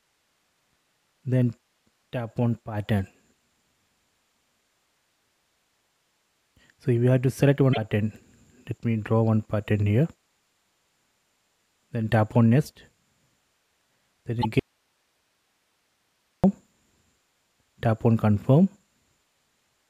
then tap on pattern so you have to select one pattern let me draw one pattern here then tap on next then again tap on confirm